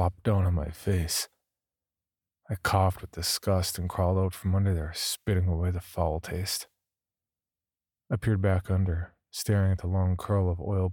plopped down on my face. I coughed with disgust and crawled out from under there, spitting away the foul taste. I peered back under, staring at the long curl of oil